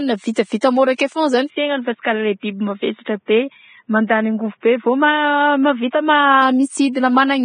vitavita mora ake foagnany zan fiaignany fa tsy karaha biby mavesatra be mandany angovo be vao ma- mavita ma- mitsidina magnan'elatry.